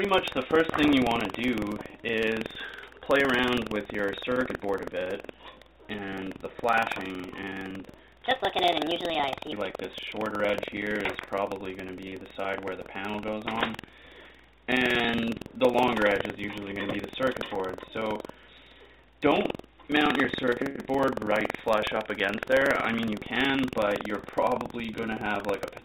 much the first thing you want to do is play around with your circuit board a bit and the flashing and just look at it and usually I see like this shorter edge here is probably going to be the side where the panel goes on and the longer edge is usually going to be the circuit board so don't mount your circuit board right flush up against there. I mean, you can, but you're probably going to have like a